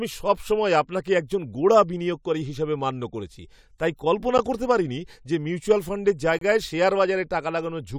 আমি সবসময় আপনাকে একজন গোঁড়া বিনিয়োগকারী হিসাবে মান্য করেছি তাই কল্পনা করতে পারিনি যে মিউচুয়াল ফাণ্ডের জায়গায় শেয়ার বাজারে টাকা লাগানোর